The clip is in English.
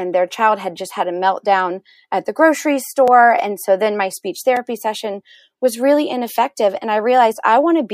their child had just had a meltdown at the grocery store and so then my speech therapy session was really ineffective and i realized i want to